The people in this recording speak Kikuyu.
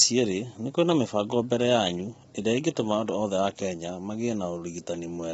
cierĩ, nĩkũrĩ na mĩbango mbere yanyu ĩrĩa ĩngĩtũma andũ othe a Kenya magĩe na ũrigitani mwega